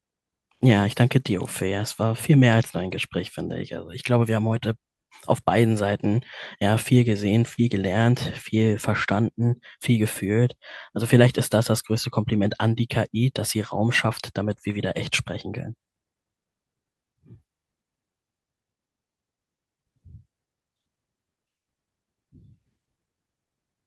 Ja, ich danke dir, Uwe. Ja, es war viel mehr als nur ein Gespräch, finde ich. Also ich glaube, wir haben heute auf beiden Seiten ja viel gesehen, viel gelernt, viel verstanden, viel gefühlt. Also vielleicht ist das das größte Kompliment an die KI, dass sie Raum schafft, damit wir wieder echt sprechen können.